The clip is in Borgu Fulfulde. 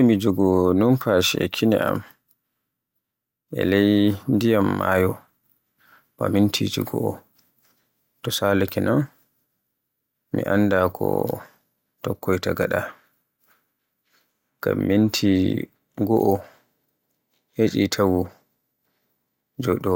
mi jogo numfashi e kine am e leydi ndiyam maayo ba minti go. To salaake non mi annda ko tokkoyta gaɗa. Minti goo hecci taagu joɗo